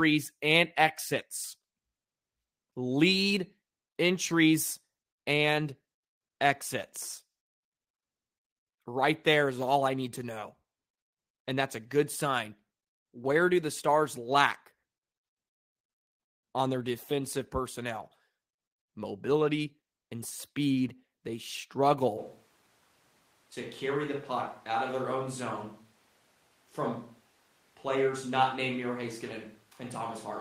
and exits. Lead entries and exits. Right there is all I need to know and that's a good sign. Where do the Stars lack on their defensive personnel? Mobility and speed. They struggle to carry the puck out of their own zone from players not named Miro Heiskanen and Thomas Harley.